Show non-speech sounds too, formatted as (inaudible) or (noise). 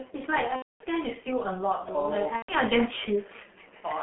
it's like I ten is still a lot though like I I'm damn cheap (laughs)